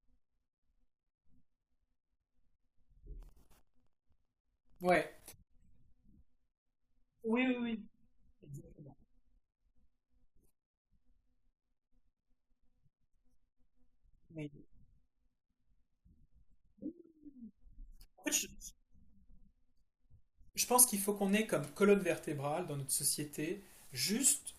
ouais. Oui, oui, oui. Exactement. Mais Je pense qu'il faut qu'on ait comme colonne vertébrale dans notre société juste